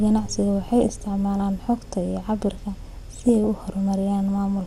ganacsiga waxay isticmaalaan xogta iyo cabbirada si ay u horumariyaan maamulka